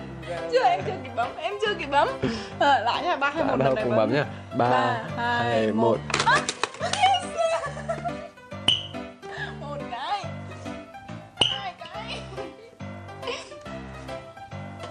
chưa em chưa kịp bấm em chưa kịp bấm à, lại nhá ba hai một lần này cùng bấm nhá ba hai một